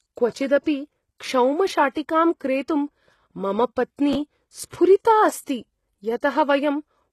क्वचिदपि क्षौमशाटिकां क्रेतुं मम पत्नी स्ऴुरिता अस्ति, यतः वयं